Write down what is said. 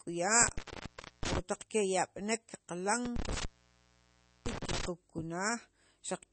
kik'uya' taq keyab'nek qaqilan qakunaj xaq